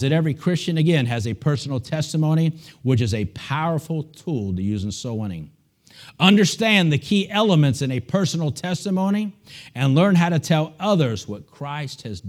that every Christian, again, has a personal testimony, which is a powerful tool to use in soul winning. Understand the key elements in a personal testimony and learn how to tell others what Christ has